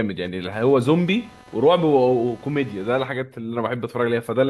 جامد يعني اللي هو زومبي ورعب و- وكوميديا ده الحاجات اللي انا بحب اتفرج عليها فده